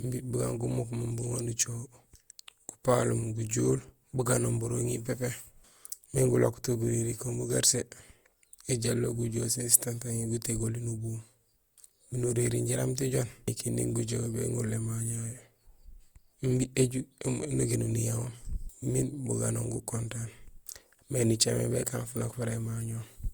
imbi bugaan gumuk mo miin uŋa nucoho. Gupalomm gujool buganoom buroŋil pépé miin gulakoto guréri kun bugarsee, éjalo gujool sin sitantaŋil guyégoli nuboom miin uréri jaraam tijoon ñé kinding gujoow béŋorul émaño yayu imbi éju énogénul niyaŋoom miin buganoom gukontaan. Mé nicaméén mé békaan funak fara émañohoom.